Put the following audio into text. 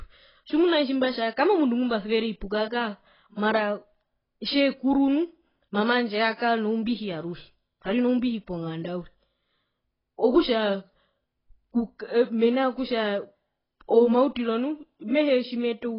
tjimuna tjimbatja kaami omundu ngumbasuvera ovipuka kaako mara tjeekuru nu mama wandje aakara noumbihi aruhe twari noumbihi ponganda uriri okutjaa mena kutja omautiro nu mehee tjimeeta